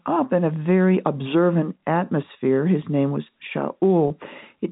up in a very observant atmosphere. His name was Shaul. It